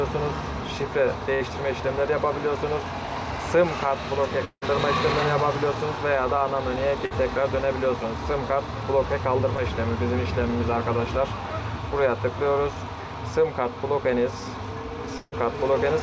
Şifre değiştirme işlemleri yapabiliyorsunuz. SIM kart bloke kaldırma işlemini yapabiliyorsunuz veya da ana menüye tekrar dönebiliyorsunuz. SIM kart bloke kaldırma işlemi bizim işlemimiz arkadaşlar. Buraya tıklıyoruz. SIM kart blokeniz SIM kart blokeniz